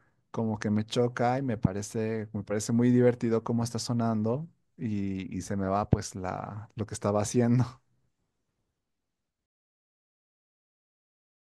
como que me choca y me parece, me parece muy divertido cómo está sonando y, y se me va pues la, lo que estaba haciendo.